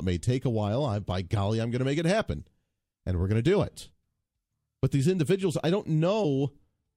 it may take a while, I, by golly, I'm going to make it happen. And we're going to do it. But these individuals, I don't know